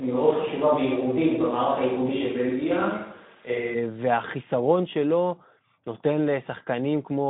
מאוד חשובה וייחודית במערך הייחודי של בלגיה, כן. אה, והחיסרון שלו נותן לשחקנים כמו